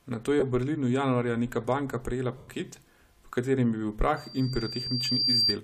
Nato je v Berlinu januarja neka banka prejela paket, v katerem je bil prah in pirotehnični izdelki.